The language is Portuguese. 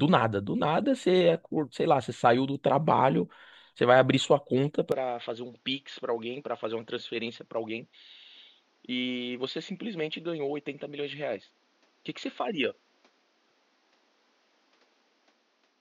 nada. Do nada você, acor- sei lá, você saiu do trabalho, você vai abrir sua conta pra fazer um Pix pra alguém, pra fazer uma transferência pra alguém e você simplesmente ganhou 80 milhões de reais. O que que você faria?